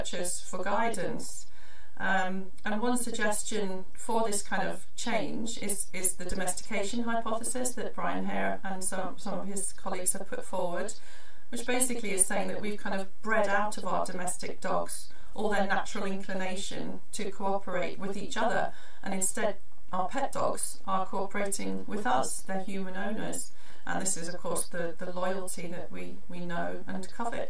for guidance um, and one suggestion for this kind of change is, is the domestication hypothesis that Brian Hare and some, some of his colleagues have put forward, which basically is saying that we've kind of bred out of our domestic dogs all their natural inclination to cooperate with each other, and instead our pet dogs are cooperating with us, their human owners. And this is, of course, the, the loyalty that we, we know and covet